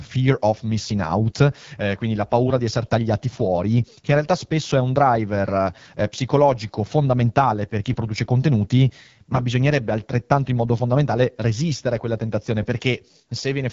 fear of missing out, eh, quindi la paura di essere tagliati fuori, che in realtà spesso è un driver eh, psicologico fondamentale per chi produce contenuti, ma bisognerebbe altrettanto in modo fondamentale resistere a quella tentazione, perché se viene